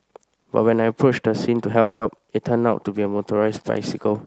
but when I approached the scene to help it turned out to be a motorised bicycle